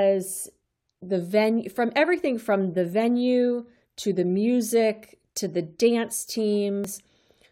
was the venue from everything from the venue to the music to the dance teams